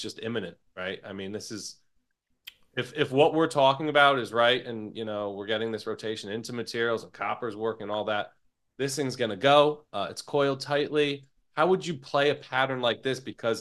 just imminent right? I mean, this is if if what we're talking about is right, and you know we're getting this rotation into materials and copper's working all that, this thing's gonna go. Uh, it's coiled tightly. How would you play a pattern like this? Because